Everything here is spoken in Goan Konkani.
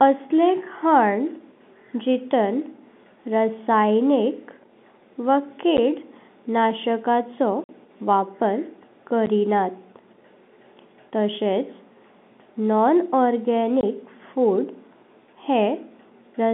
असले खान जितां रासायनिक, वा किड नाशका'चो वापर करिनात। तसेंच नॉन ऑर्गैनिक फूड हे